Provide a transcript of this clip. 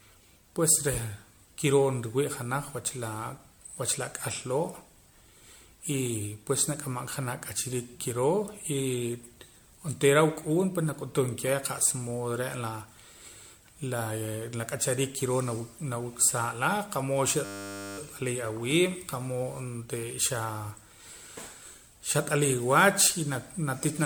Pues reh kiroo nriwii' janaj wach laa wach la ak'al loo' y pues nak'amam ka janaj ak'achariik kiroo y onteera awuk'uun pue nak'utum keh qa'sa mood re' la laa ak'achariik kiroo nawik'saa la qa'mood xawat'aliim awiib' qa'mood ontee xaa xat'aliim wach y natih ka